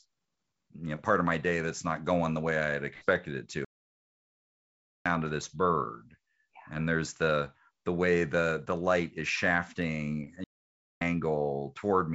you know part of my day that's not going the way I had expected it to. sound of this bird, yeah. and there's the the way the the light is shafting you angle toward